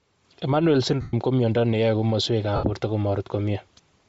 Emanuel syndrome ko miondo neyoe komoswek ap porto komorut komie.